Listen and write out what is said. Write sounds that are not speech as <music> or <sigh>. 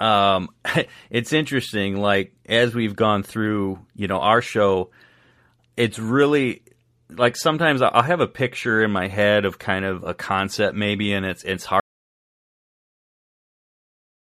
um, <laughs> it's interesting. Like as we've gone through, you know, our show, it's really like sometimes I'll have a picture in my head of kind of a concept maybe, and it's it's hard